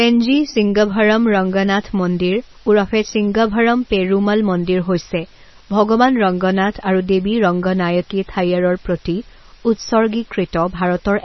চেঞ্জি ছিংগাভৰম ৰংগনাথ মন্দিৰ ওৰফে ছিঙ্গাভৰম পেৰুমল মন্দিৰ হৈছে ভগৱান ৰঙ্গনাথ আৰু দেৱী ৰঙ্গনায়কী থায়াৰৰ প্ৰতি উৎসৰ্গীকৃত ভাৰতৰ